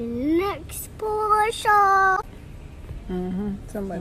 next portion. Mm-hmm. Somebody